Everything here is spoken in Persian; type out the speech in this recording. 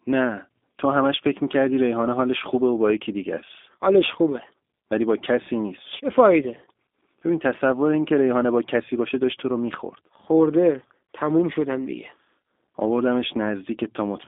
نه تو همش فکر میکردی ریحانه حالش خوبه و با یکی دیگه است حالش خوبه ولی با کسی نیست چه فایده ببین تصور این که ریحانه با کسی باشه داشت تو رو میخورد خورده تموم شدم دیگه آوردمش نزدیک تا مطمئن